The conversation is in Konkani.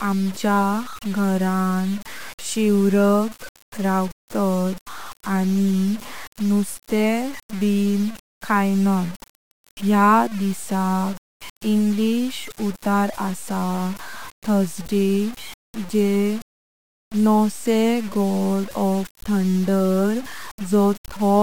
आमचा घरान शिव्राग रावतात अनि नुस्ते बिन खायत। ह्या दिसाक इंग्लीश उतार आसा थर्सडे जे नॉर्स गॉड ऑफ थंडर, जो थॉर